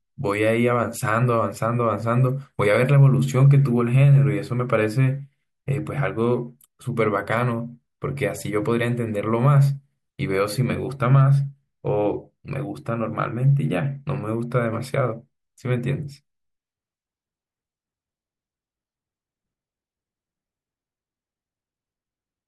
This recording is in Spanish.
voy ahí avanzando, avanzando, avanzando, voy a ver la evolución que tuvo el género y eso me parece, eh, pues algo súper bacano, porque así yo podría entenderlo más y veo si me gusta más o me gusta normalmente y ya, no me gusta demasiado. ¿Sí me entiendes?